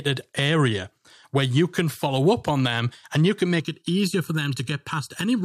area where you can follow up on them and you can make it easier for them to get past any